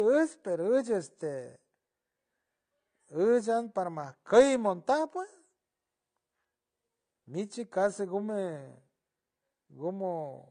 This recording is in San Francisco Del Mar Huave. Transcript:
üs per usch este us an parmaj key monta pue, michi cas gumen gumo